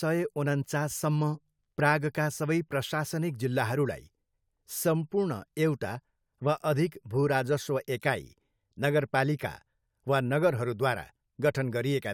सय उनन्चाससम्म, प्रागका सबै प्रशासनिक जिल्लाहरूलाई सम्पूर्ण एउटा वा अधिक भूराजस्व एकाइ, नगरपालिका वा नगरहरूद्वारा गठन गरिएका